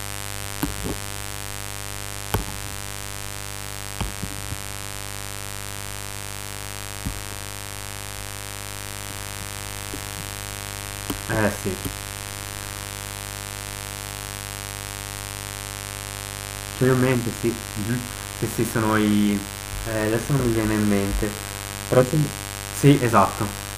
Eh sì. Ce li ho in mente, sì. Mhm. Sì, sì, sono i... eh, adesso non mi viene in mente. Però ce li- Sì, esatto.